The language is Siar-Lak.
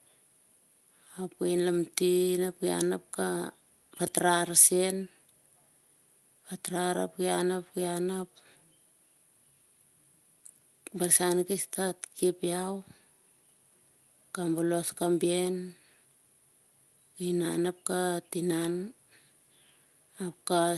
ka fain lamtin ap ki han ap ka hetrar sen. hetrar ap ki han ap ep barsan ki kep iau, ka bolos kaben inian ap ka tinan ap ka